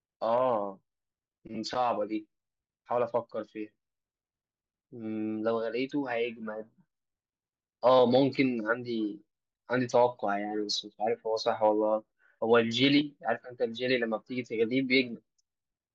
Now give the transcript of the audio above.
آه مم، صعبة دي حاول أفكر فيها مم، لو غليته هيجمد آه ممكن عندي عندي توقع يعني بس مش عارف هو صح ولا غلط. هو الجيلي عارف أنت الجيلي لما بتيجي تغليه بيجمد